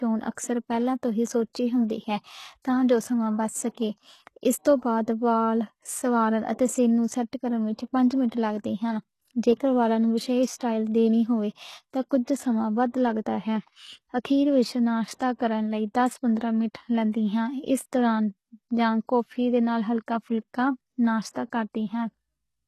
چون اکثر پہلے دیاں سوچاں ہوندیاں ہن۔ اِس توں بعد وال سوارن اتے شیشہ سیٹ کرن وِچ پنج منٹ لگدے ہن۔ جے کہ بالاں نوں وِشیش سٹائل دینی ہووے تاں وَدھ سمیں لگدا ہے۔ آخر نوں ناشتہ کرن لئی دس پندرہ منٹ لگدے ہن۔ اِس طرح نال فیل کو ہلکا پھلکا ناشتہ کردے ہن۔